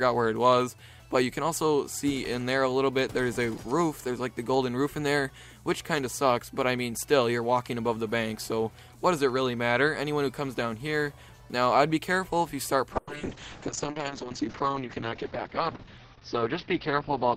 forgot where it was. But you can also see in there a little bit, there's a roof. There's like the golden roof in there, which kind of sucks. But I mean, still, you're walking above the bank. So what does it really matter? Anyone who comes down here. Now, I'd be careful if you start proning, because sometimes once you prone, you cannot get back up. So just be careful about